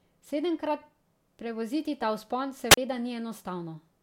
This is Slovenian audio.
Sedemkrat prevoziti ta vzpon seveda ni enostavno.